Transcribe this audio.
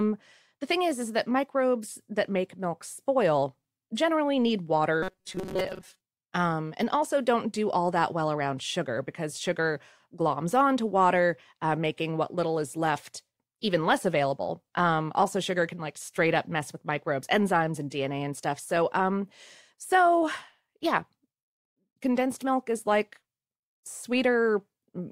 the thing is, is that microbes that make milk spoil generally need water to live. Um, and also don't do all that well around sugar because sugar gloms onto water, uh, making what little is left even less available. Um, also, sugar can like straight up mess with microbes, enzymes, and DNA and stuff. So, um, so yeah, condensed milk is like sweeter,